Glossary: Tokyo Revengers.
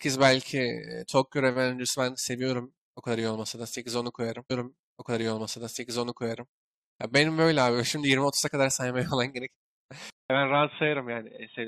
belki e, Tokyo Revengers'ı ben seviyorum. O kadar iyi olmasa da 8 onu koyarım. Ya benim böyle abi. Şimdi 20-30'a kadar saymaya falan gerek. Ya ben rahat sayarım yani e,